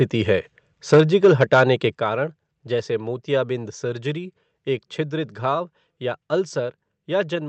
है, सर्जिकल हटाने के कारण, जैसे मोतियाबिंद सर्जरी, एक छिद्रित घाव या अल्सर, या